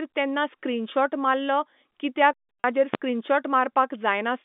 तेन्ना स्क्रीनशॉट माल्लो कित्याक ताजेर स्क्रीनशॉट मारपाक जाय